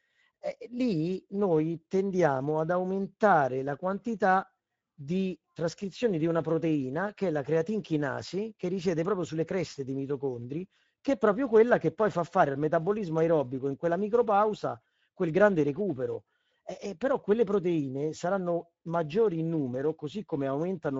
eh, lì noi tendiamo ad aumentare la quantità di trascrizioni di una proteina che è la creatinchinasi, che risiede proprio sulle creste dei mitocondri, che è proprio quella che poi fa fare al metabolismo aerobico in quella micropausa quel grande recupero. Eh, però quelle proteine saranno maggiori in numero, così come aumentano